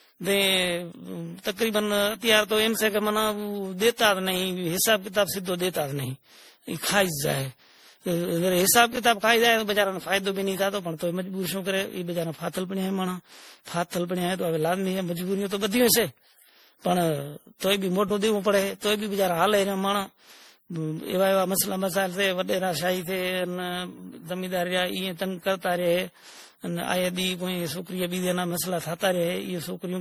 دے تقریباً اتیار تو ایم سے من دیتا نہیں حساب کتاب ای توں دیتاج نہیں۔ ای کھائی زائے۔ اگر حساب کتاب کھائے زائے رے تو بیچارا نو فائدہ بھی نہیں تھا تو پر مجبور شوں کریں ای بیجا نا پھاتل پڑیا ھے مڑاں۔ پھاتل پڑیاں ھے تو اوی لاجمی ھے کہ مجبوریوں تو بدھی ھوئے سے پڑن تو بھی موڈو دیووں پڑے ھے توے بھی بیچارا ھال اے ماڑاں ایوا ایوا مسئلہ مسائل سے وڈیراں شاھی سے ان زمیندار ویا ایئے تنگ کرتا رہیے ھے۔ ان آیا دن سوکریئے بیجے نا مسئلہ تھاتا رہیا ھے۔ ایئے سو کریوں